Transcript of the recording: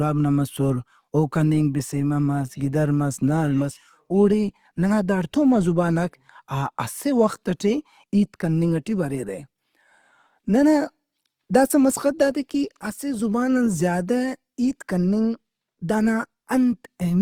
نا مسُّر، اوکان اینگ بسیمہ مس، گِدرمس، نال مس اوڑے نن دا اڑتوما زباناک اسہ وخت ئٹے ہیت کننگٹی بریرہ۔ ننا داسا مسخت داد اے کہ اسہ زبان ان زیادہ ہیت کننگ دانا انت